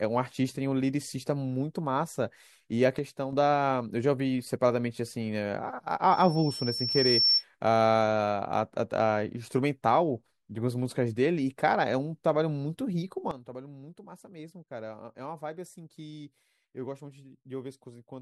um artista e um lyricista muito massa. E a questão da. Eu já ouvi separadamente, assim, né, a- a- avulso, né, sem querer, a, a, a- a instrumental de algumas músicas dele. E, cara, é um trabalho muito rico, mano. Um trabalho muito massa mesmo, cara. É uma vibe, assim, que. Eu gosto muito de de ouvir as coisas enquanto